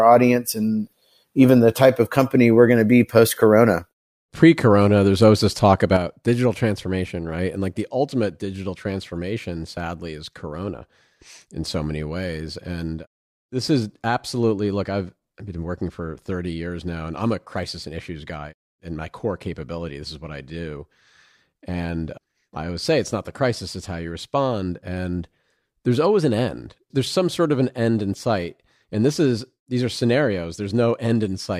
audience and even the type of company we're going to be post corona. Pre corona, there's always this talk about digital transformation, right? And like the ultimate digital transformation, sadly, is corona in so many ways. And this is absolutely look. I've I've been working for 30 years now, and I'm a crisis and issues guy. And my core capability, this is what I do. And I always say it's not the crisis, it's how you respond. And there's always an end. There's some sort of an end in sight. And this is these are scenarios. There's no end in sight,